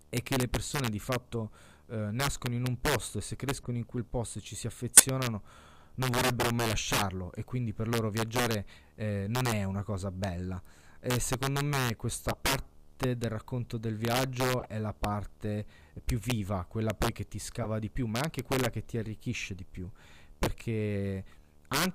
è che le persone di fatto eh, nascono in un posto e se crescono in quel posto e ci si affezionano non vorrebbero mai lasciarlo e quindi per loro viaggiare eh, non è una cosa bella. E secondo me questa parte del racconto del viaggio è la parte più viva, quella poi che ti scava di più, ma anche quella che ti arricchisce di più perché anche